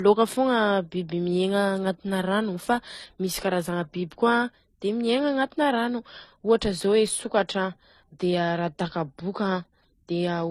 lôka fogna biby miegna agnatina rano fa misy karazagna biby koa a dia miegna agnatina rano, ohatra zô le sokatra an, dia a radaka boka an, dia